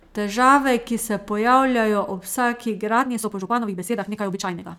Težave, ki se pojavljajo ob vsaki gradnji, so po županovih besedah nekaj običajnega.